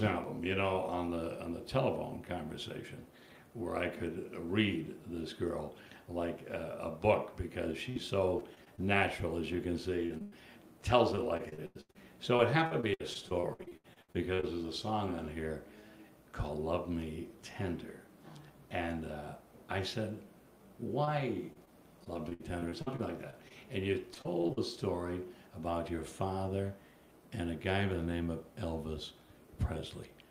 album, you know, on the on the telephone conversation, where I could read this girl like a, uh, a book because she's so natural, as you can see, and tells it like it is. So it happened to be a story because there's a song on here called "Love Me Tender," and uh, I said, "Why Love Me Tender?" something like that. And you told the story about your father and a guy by the name of Elvis Presley.